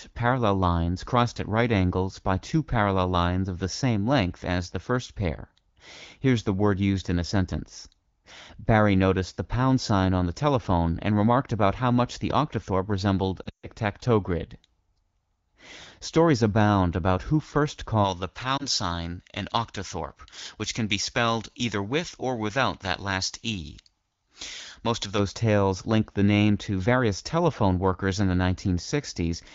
parallel lines crossed at right angles by two parallel lines of the same length as the first pair. Here's the word used in a sentence. Barry noticed the pound sign on the telephone and remarked about how much the octothorpe resembled a tic-tac-toe grid. Stories abound about who first called the pound sign an octothorpe, which can be spelled either with or without that last E. Most of those tales link the name to various telephone workers in the 1960s,